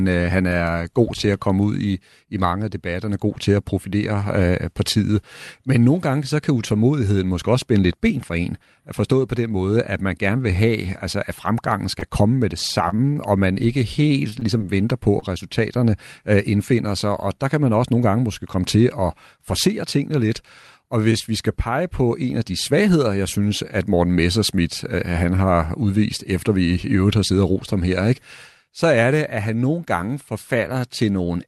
øh, han er god til at komme ud i, i mange af debatterne, god til at profilere øh, partiet. Men nogle gange så kan utålmodigheden måske også spænde lidt ben for en. Forstået på den måde, at man gerne vil have, altså at fremgangen skal komme med det samme, og man ikke helt ligesom venter på, at resultaterne øh, indfinder sig. Og der kan man også nogle gange måske komme til at forsere tingene lidt. Og hvis vi skal pege på en af de svagheder, jeg synes, at Morten Messerschmidt øh, han har udvist, efter vi i øvrigt har siddet og rost ham her, ikke? så er det, at han nogle gange forfalder til nogle